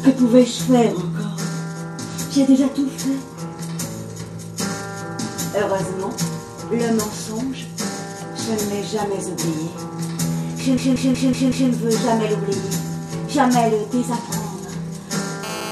Que pouvais-je faire encore j'ai déjà tout fait. Heureusement, le mensonge, je ne l'ai jamais oublié. Je ne veux jamais l'oublier, jamais le désapprendre. Comme le